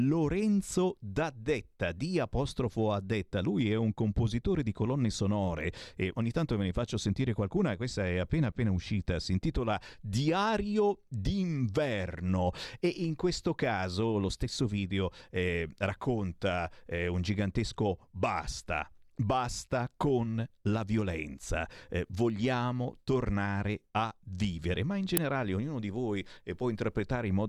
Lorenzo D'Addetta, di apostrofo Addetta. Lui è un compositore di colonne sonore e ogni tanto ve ne faccio sentire qualcuna. Questa è appena appena uscita, si intitola Diario d'inverno. E in questo caso lo stesso video... Eh, racconta eh, un gigantesco basta Basta con la violenza, eh, vogliamo tornare a vivere, ma in generale ognuno di voi eh, può interpretare in modo